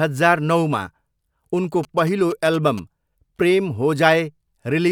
हजार नौमा, उनको पहिलो एल्बम, प्रेम हो जाये, रिलिज